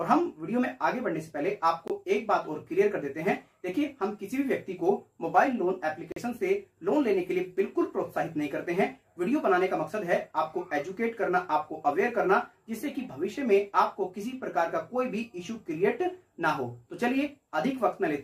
और हम वीडियो में आगे बढ़ने से पहले आपको एक बात और क्लियर कर देते हैं देखिए हम किसी भी व्यक्ति को मोबाइल लोन एप्लीकेशन से लोन लेने के लिए बिल्कुल प्रोत्साहित नहीं करते हैं वीडियो बनाने का मकसद है आपको एजुकेट करना आपको अवेयर करना जिससे कि भविष्य में आपको किसी प्रकार का कोई भी इश्यू क्रिएट ना हो तो चलिए अधिक वक्त न लेते